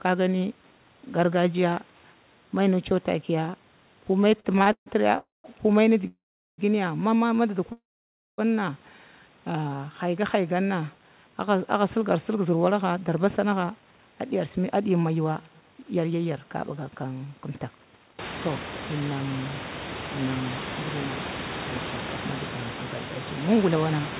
kagani gargajiya manud cewa takiya ko mai tomatur ya ko mai diginya mama dadkuna maidiginya higahiganna agga silgar silga zər walaga da albasaraga agga diyarsa adiyim mayuwa yaryayar kaba, kan kaba bagan kumtaka, to in wan inwan ziganna shinkaf man zigana gargajiye ming thawana